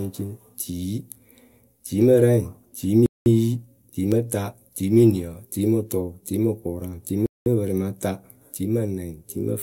tiyi. tiimɨrɛŋ, tiimɨyi, tiimɨta, tiimɨniǝ, tiimɨtʊʊ, tiimɨkʊraŋ, tiimɨpɨrɩmata, tiimɨnɛŋ,